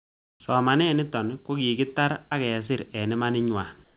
Somanet nitok ko kokitar ak kesir eng' imanit ng'wai